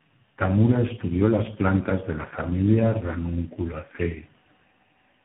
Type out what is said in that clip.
Tamura estudió las plantas de la familia Ranunculaceae.